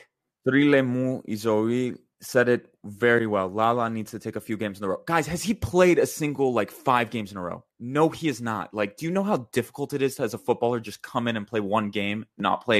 But Trilemu Izoi said it very well. Lala needs to take a few games in a row. Guys, has he played a single like five games in a row? No, he has not. Like, do you know how difficult it is to, as a footballer just come in and play one game, not play